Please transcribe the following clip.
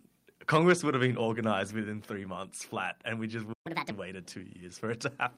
Congress would have been organized within three months flat, and we just would have had to wait two years for it to